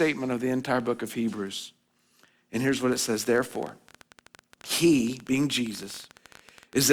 statement of the entire book of Hebrews. And here's what it says Therefore, he, being Jesus, is